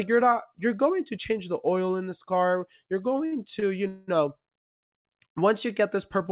you're not you're going to change the oil in this car, you're going to, you know, once you get this purple